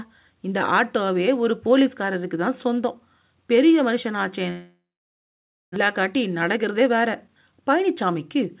இந்த ஆட்டோவே ஒரு போலீஸ்காரருக்கு தான் சொந்தம் பெரிய மனுஷன் ஆச்சேன்னு இல்லாக்காட்டி நடக்கிறதே வேற பழனிசாமிக்கு